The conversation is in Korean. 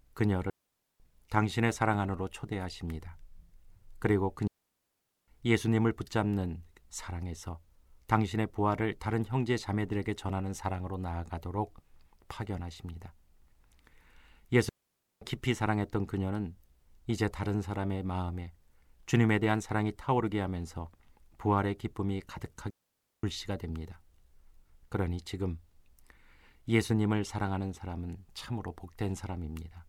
그녀를 당신의 사랑 안으로 초대하십니다. 그리고 그녀가 예수님을 붙잡는 사랑에서 당신의 부활을 다른 형제 자매들에게 전하는 사랑으로 나아가도록 파견하십니다. 예수님을 깊이 사랑했던 그녀는 이제 다른 사람의 마음에 주님에 대한 사랑이 타오르게 하면서 부활의 기쁨이 가득하게 불씨가 됩니다. 그러니 지금 예수님을 사랑하는 사람은 참으로 복된 사람입니다.